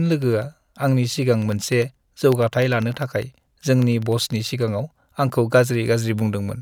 लोगोआ आंनि सिगां मोनसे जौगाथाय लानो थाखाय जोंनि बसनि सिगाङाव आंखौ गाज्रि-गाज्रि बुंदोंमोन।